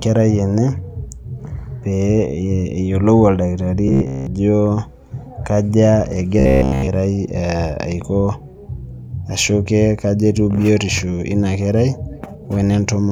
enye pee eyiolou oldakitari ajo kaja egira inakerai aiko ashu kee kaji etiu biotisho eina kerai oenentomononi.